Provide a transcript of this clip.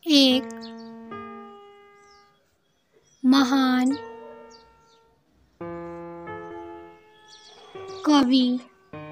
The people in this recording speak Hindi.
एक महान कवि